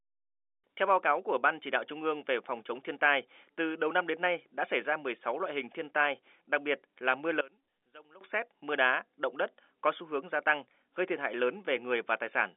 Theo báo cáo của Ban Chỉ đạo Trung ương về phòng chống thiên tai, từ đầu năm đến nay đã xảy ra 16 loại hình thiên tai, đặc biệt là mưa lớn, rông lốc xét, mưa đá, động đất, có xu hướng gia tăng, gây thiệt hại lớn về người và tài sản,